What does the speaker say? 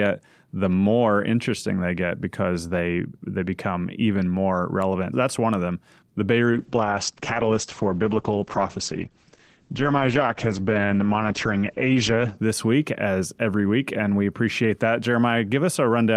get, the more interesting they get because they they become even more relevant. That's one of them the Beirut Blast Catalyst for Biblical Prophecy. Jeremiah Jacques has been monitoring Asia this week, as every week, and we appreciate that. Jeremiah, give us a rundown